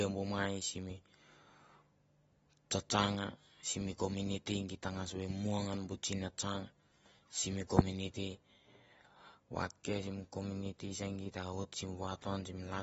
bu mai simi tsatsang simi kominiti git tangas ve mua ngan bu tsinatsang simi kominiti, vak ke simi kominiti se git a oit sim vaton sim